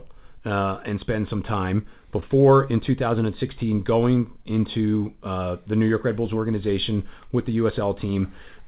uh, and spend some time before in 2016 going into uh, the New York Red Bulls organization with the USL team.